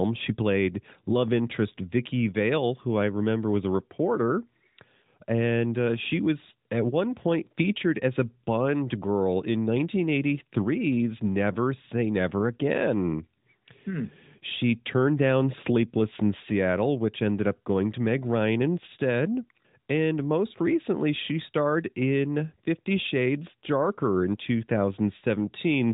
films. She played love interest Vicki Vale, who I remember was a reporter. And uh, she was at one point featured as a Bond girl in 1983's Never Say Never Again. Hmm. She turned down Sleepless in Seattle, which ended up going to Meg Ryan instead. And most recently, she starred in Fifty Shades Darker in 2017.